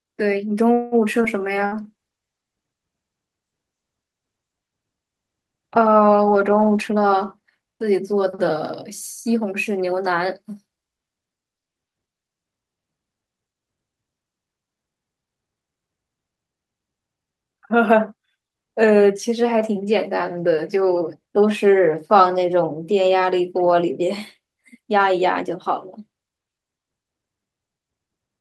对，你中午吃什么呀？呃，我中午吃了自己做的西红柿牛腩。呃，其实还挺简单的，就都是放那种电压力锅里边 压一压就好了。